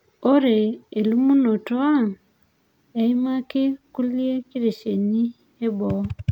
Ore elumunoto ang' eimaki nkulie kiteshenini eboo.